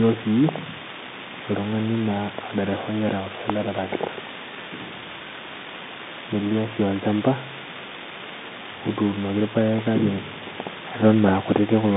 si, oltung'ani naa olderefai oreuta ele tarakita. Nelio si olchamba, otuunoki irpaek kake eton akutitik kulo